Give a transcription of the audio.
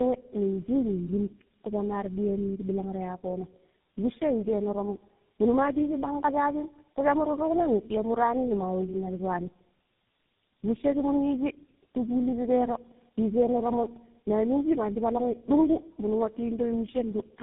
we ninci ning kumi. Kujam ar diyani bilang taayakonom we she yiijeno tomon minu ɗiiji ɓang kashaabim kusham ta tukkuno nira iya murani nima wa we shine nar swanim weshe shinunu yishi ti ƙuli pipero yijeno tomon naminji mandi palangi ɗungu mun wati indo weshem don